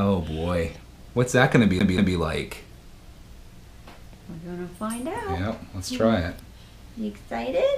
Oh boy. What's that gonna be like? We're gonna find out. Yep, let's try it. You excited?